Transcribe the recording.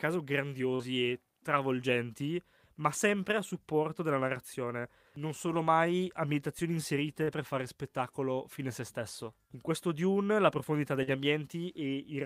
caso, grandiosi e travolgenti, ma sempre a supporto della narrazione. Non sono mai ambientazioni inserite per fare spettacolo fine a se stesso. In questo Dune la profondità degli ambienti e il